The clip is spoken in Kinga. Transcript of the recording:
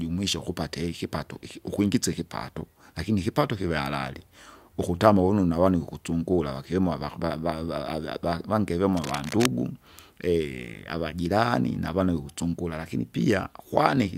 akijumuisha ukupate ikipato iki ukwingisya ikipato. Lakini ikipato kive harali. Ukutama vunonu navanu wikutsungura vakiwemo avaku- va- va- va- ava- va- vange vemo avandugu, avajirani, navana vikutsungura. Lakini pia, akwane